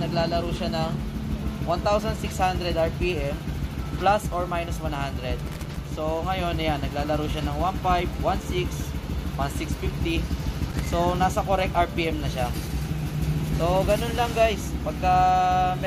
naglalaro siya ng 1,600 RPM plus or minus 100. So ngayon, ayan, naglalaro siya ng 1.5, 1.6, 1.650. So nasa correct RPM na siya. So ganun lang guys. Pagka